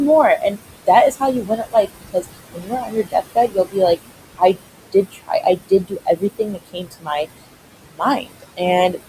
more. And that is how you win at life because when you are on your deathbed, you'll be like, I did try. I did do everything that came to my mind. And